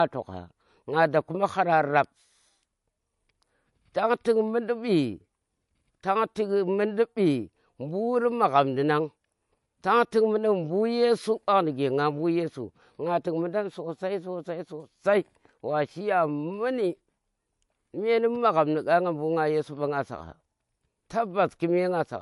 tlogha, nga da kuma hara rab tang tik mundi ɓi. tan tik mundi bi mburii magham di na, tang mundi ɓi mbu yesu ɓan nike nga mbu yesu nga tuk mundan sosai sosai sosai wa shi ya muni me ni mɓu maghan ni ɓa nna mbuu nga yesu ɓa nna sagha babbas kime nge